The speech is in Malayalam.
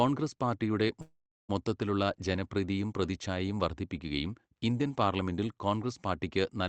കോൺഗ്രസ് പാർട്ടിയുടെ മൊത്തത്തിലുള്ള ജനപ്രീതിയും പ്രതിച്ഛായയും വർധിപ്പിക്കുകയും ഇന്ത്യൻ പാർലമെന്റിൽ കോൺഗ്രസ് പാർട്ടിക്ക്